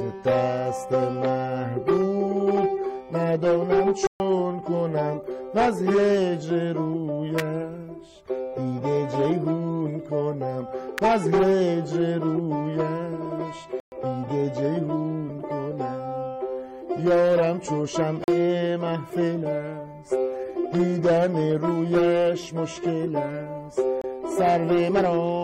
دست محبوب ندانم چون کنم و از هجر رویش دیده جیهون کنم و از هجر رویش دیده جیهون کنم یارم چوشم ای محفل است دیدن رویش مشکل است و مرا